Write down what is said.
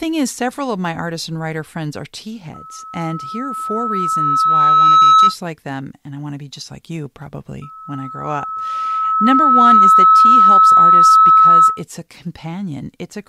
thing is, several of my artist and writer friends are tea heads. And here are four reasons why I want to be just like them and I want to be just like you probably when I grow up. Number one is that tea helps artists because it's a companion, it's a